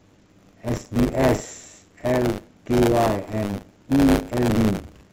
S B S L K Y and E L D